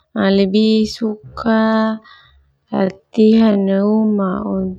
Au lebih suka latihan nai uma